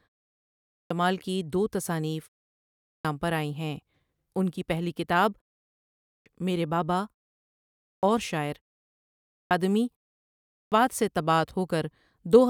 جمالؔ کی دو تصانیف عام پر آئیں ہیں اُن کی پہلی کتاب میرے بابا، اور شاعر اکادمی، آباد سے طباعت ہو کر دو